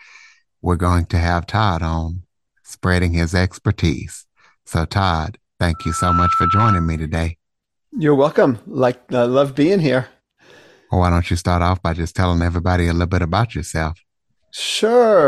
we're going to have Todd on spreading his expertise. So, Todd, thank you so much for joining me today. You're welcome. Like, I love being here. Well, why don't you start off by just telling everybody a little bit about yourself? Sure.